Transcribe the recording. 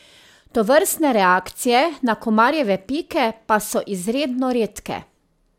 Tovrstne reakcije na komarjeve pike pa so izredno redke.